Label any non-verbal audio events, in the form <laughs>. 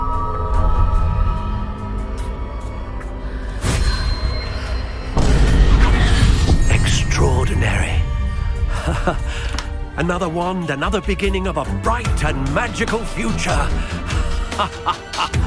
Extraordinary. <laughs> another wand, another beginning of a bright and magical future. <laughs>